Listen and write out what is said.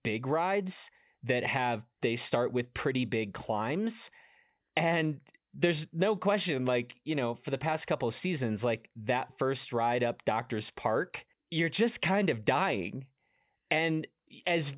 big rides that have they start with pretty big climbs. And there's no question, like, you know, for the past couple of seasons, like that first ride up Doctor's Park, you're just kind of dying. And as